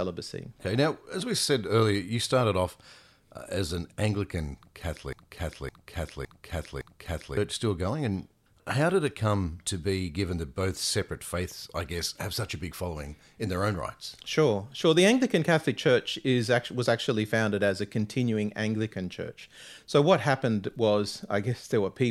celibacy. Okay, now as we said earlier, you started off uh, as an Anglican Catholic Church still going, and how did it come to be given that both separate faiths, I guess, have such a big following in their own rights? Sure, sure. The Anglican Catholic Church is was actually founded as a continuing Anglican church. So what happened was, I guess, there were people